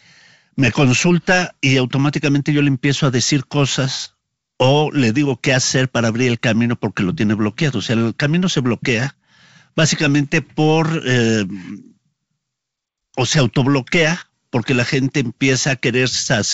me consulta y automáticamente yo le empiezo a decir cosas o le digo qué hacer para abrir el camino porque lo tiene bloqueado. O sea, el camino se bloquea básicamente por, eh, o se autobloquea porque la gente empieza a querer hacer